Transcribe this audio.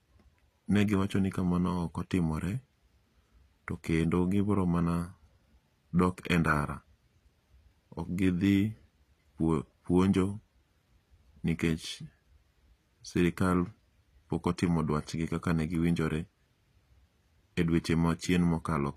Ne giwacho ni ka mano okotimore, to kendo gibro mana dok e ndara, ok gidhi puonjo nikech sirikal pok otimo dwachgi kaka ne giwinjore e dweche machien mokalo